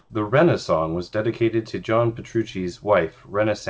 "The Rena Song" was dedicated to John Petrucci's wife Rena